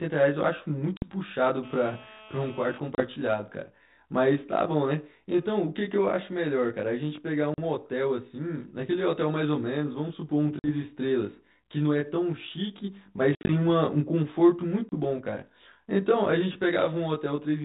reais eu acho muito puxado pra, pra um quarto compartilhado, cara. Mas tá bom, né? Então, o que que eu acho melhor, cara? A gente pegar um hotel assim, aquele hotel mais ou menos, vamos supor um três estrelas, que não é tão chique, mas tem uma, um conforto muito bom, cara. Então, a gente pegava um hotel três